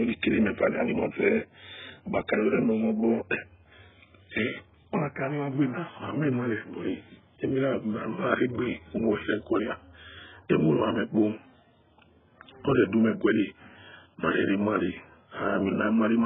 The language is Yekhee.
okereme wary wanimaze obakanye orenobimiogbo onakhanya niwa gbena wamemi regbori emiraruna roraregbe novo iyoni emuromekpo oredumeguere mareremary amiu namary